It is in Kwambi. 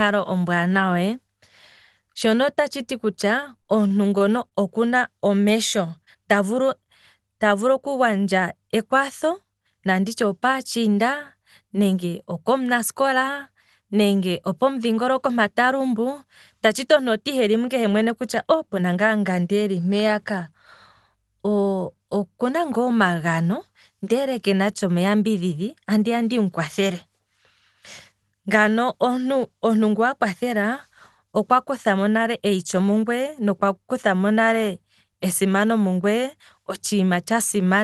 onkalo ombwaanawa ee, shono ota tshiti kutya omuntu ngono okuna omesho, ta vulu, ta vulu okugandja ekwatho, nanditye opaatshinda, nenge okomunasikola, nenge opomudhingoloko mpa talumbu, ta tshiti omuntu o tiihilemo ike kutya, pena ngaa omunasikola nande eli mpeya ka, okuna ngaa omagano, ndelekenatsha omuyambidhidhi, andiya ndimu kwathele. ngano omuntu, omuntu ngu wa kwathela okwa kuthamo nale eyityo mungweye nokwa kuthamo nale esimano mungweye, otshiima tsha simana,